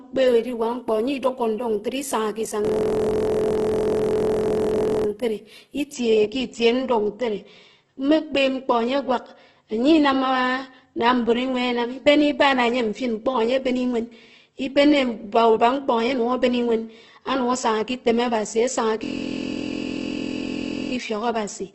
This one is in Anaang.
mkpéb édiwàk mkpó ànyé ídúkó ñdùk ñtéré ísáñàké ísàñ ñtéré, ìtìe k'itie ñdùk ñtèré. Mmé kpéb mkpó ányé gwák, ànyi námààà ná mbón ìwèn énám, ìbéné íbàn ànyèm mfin mkpòñ ànyé bèn ìwén, ibéné ábá úbák mkpóñ ànyénúñ àbèn iwén, ánúñ àsàñà k'itèm Ábási, ásán̄á k'ífiók Ábási,